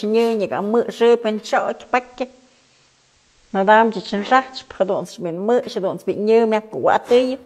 nyë nyak amëxëyëp we'en chyok pakyë, nadamchë ëch xa'achpyë, jadunt's bi'i mëx jadunt's bi'i nyë myak kuwa'atëyëp